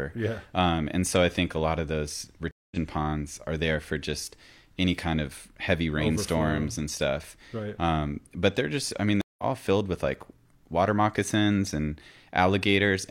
Yeah. Um, and so I think a lot of those retention ponds are there for just any kind of heavy rainstorms and stuff. Right. Um, but they're just I mean all filled with like water moccasins and alligators